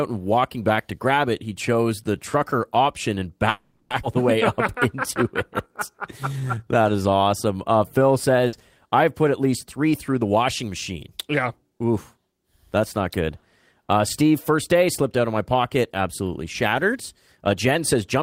out and walking back to grab it, he chose the trucker option and backed all the way up into it. that is awesome. Uh, Phil says, I've put at least three through the washing machine. Yeah. Oof. That's not good. Uh, Steve, first day, slipped out of my pocket, absolutely shattered. Uh, Jen says, jumping